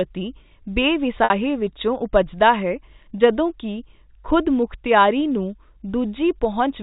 ਪ੍ਰਤੀ ਬੇਵਿਸਾਹੀ ਵਿੱਚੋਂ ਉਪਜਦਾ ਹੈ, ਜਦੋਂ ਕਿ ਖ਼ੁਦ ਮੁਖਤਿਆਰੀ ਨੂੰ ਦੂਜੀ ਪਹੁੰਚ